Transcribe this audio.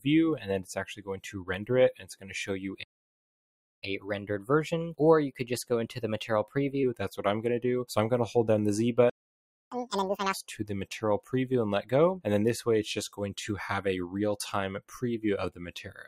view and then it's actually going to render it and it's going to show you a rendered version or you could just go into the material preview. That's what I'm going to do. So I'm going to hold down the Z button and then move my mouse to the material preview and let go. And then this way it's just going to have a real-time preview of the material.